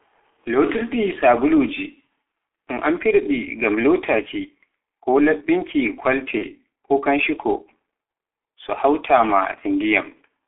lootirde sabuluji un amfira ngam lotaaki ko laɓɓinki kolte ko kanshiiko so hawta maa e ndiyam.